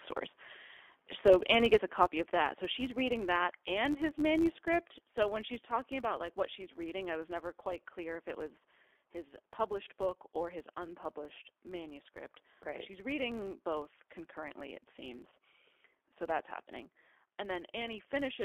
bookstores. So Annie gets a copy of that. So she's reading that and his manuscript. So when she's talking about like what she's reading, I was never quite clear if it was his published book or his unpublished manuscript. Right. But she's reading both concurrently, it seems. So that's happening. And then Annie finishes